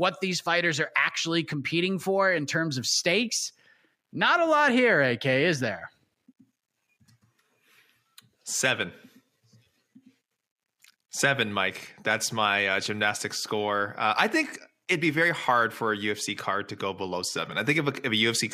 what these fighters are actually competing for in terms of stakes, not a lot here, AK, is there? Seven. Seven, Mike. That's my uh, gymnastics score. Uh, I think it'd be very hard for a UFC card to go below seven. I think if a, if a UFC